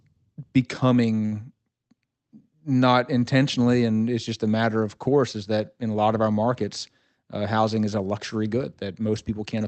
becoming not intentionally, and it's just a matter of course, is that in a lot of our markets, uh, housing is a luxury good that most people can't